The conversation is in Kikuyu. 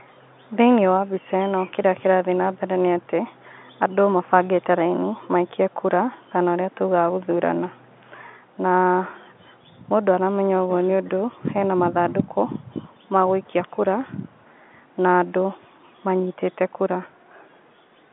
Thĩĩnĩĩ wa mbĩca ĩno kĩria kĩrathĩĩ na mbere nĩ atĩ andũ mabangĩte raĩnĩ maikie kura kana ũrĩa tũgaga gũthurana ,mũndũ aramenya ũguo nĩundũ hena mathandũkũ magũikia kura na andũ manyitĩte kura.